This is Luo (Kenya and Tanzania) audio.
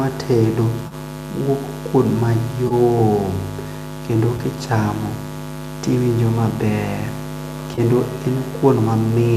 watedo wuok kwon mayom kendo kichamo tiwinjo maber kendo en kwon mamit